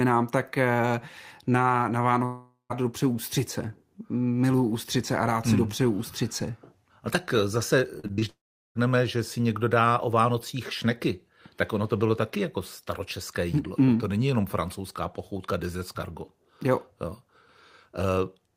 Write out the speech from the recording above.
tak na, na Vánoce rád dopřeju ústřice. Miluji ústřice a rád si hmm. dopřeju ústřice. A tak zase, když řekneme, že si někdo dá o Vánocích šneky, tak ono to bylo taky jako staročeské jídlo. Mm. To není jenom francouzská pochoutka des escargot. Jo. jo.